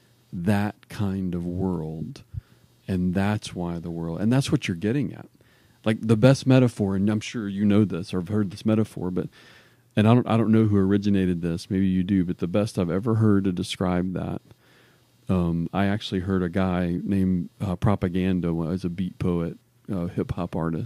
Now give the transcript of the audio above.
that kind of world, and that's why the world, and that's what you're getting at. Like the best metaphor, and I'm sure you know this or have heard this metaphor, but and I don't I don't know who originated this. Maybe you do, but the best I've ever heard to describe that. Um, I actually heard a guy named uh, Propaganda was a beat poet, uh, hip hop artist.